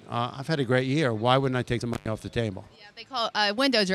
uh, I've had a great year. Why wouldn't I take some off the table? Yeah, they call it uh, window